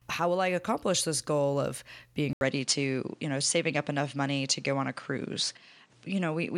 how will I accomplish this goal of being ready to, you know, saving up enough money to go on a cruise? You know, we, we